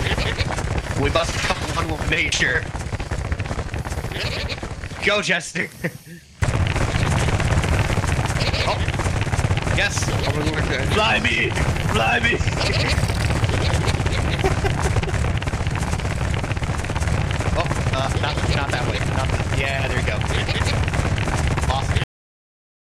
We must come one with nature. Go, Jester. oh. Yes. Fly me. Fly me.